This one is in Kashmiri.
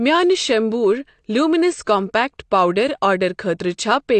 میانہِ شیمبور لِیومِنس کمپیکٹ پوڈر آرڈرٕ خٲطرٕ چھا